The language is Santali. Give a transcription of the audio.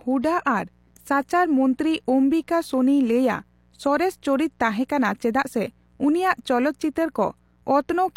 ᱦᱩᱸᱰᱟᱹ ᱟᱨ ᱥᱟᱪᱟᱨ ᱢᱚᱱᱛᱤᱨᱤ ᱚᱢᱵᱤᱠᱟ ᱥᱳᱱᱤᱭ ᱞᱟᱹᱭᱟ, ᱥᱚᱨᱮᱥ ᱪᱚᱨᱤᱛ ᱛᱟᱸᱦᱮ ᱠᱟᱱᱟ ᱪᱮᱫᱟᱜ ᱥᱮ ᱩᱱᱤᱭᱟᱜ ᱪᱚᱞᱚᱛ ᱪᱤᱛᱟᱹᱨ ᱠᱚ ᱚᱛᱱᱚᱼᱠᱤᱭᱟᱹᱨᱤ